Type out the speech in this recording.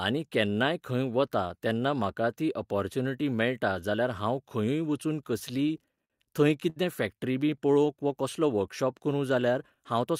आनी केन्नाय खंय वतां तेन्ना म्हाका ती अपॉर्च्युनिटी मेळटा जाल्यार हांव खंयूय वचून कसलीय, थंय कितें फॅक्ट्रीबी पळोवंक वो कसलो वर्कशॉप करूं जाल्यार, हांव तो